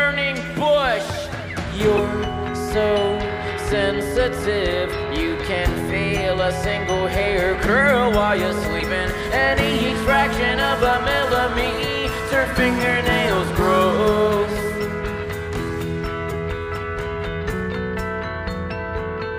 burning bush. You're so sensitive, you can feel a single hair curl while you're sleeping. Any fraction of a millimeter fingernail.